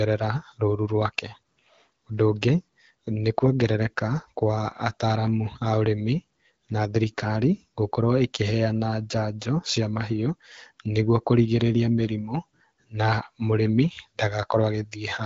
kũongerera rũru rwake. Ũndũ ũngĩ, nĩ kwongerereka kwa ataramu a ũrĩmi na thirikari gũkorwo ĩkĩheana njanjo cia mahiũ nĩguo kũrigĩrĩria mĩrimũ na mũrĩmi ndagakorwo agĩthiĩ